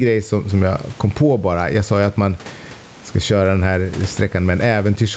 grej som, som jag kom på bara, jag sa ju att man ska köra den här sträckan med en äventyrshoj,